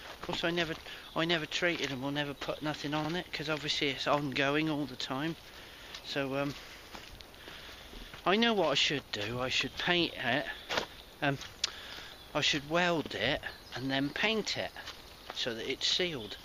course, I never, I never treated them or never put nothing on it because obviously it's ongoing all the time. So um, I know what I should do. I should paint it. Um, I should weld it and then paint it so that it's sealed.